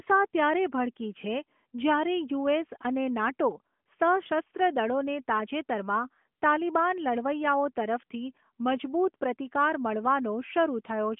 હિંસા ત્યારે ભડકી છે જ્યારે યુએસ અને નાટો સશસ્ત્ર દળોને તાજેતરમાં તાલિબાન લડવૈયાઓ તરફથી મજબૂત પ્રતિકાર મળવાનો શરૂ થયો